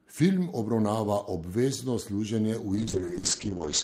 Film obravnava obvezno služenje v izraelski